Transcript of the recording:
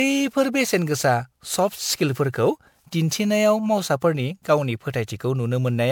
बैफोर बेसेनगोसा सफ्ट स्किलफोरखौ दिन्थिनायाव मावसाफोरनि गावनि फोथायथिखौ नुनो मोननाया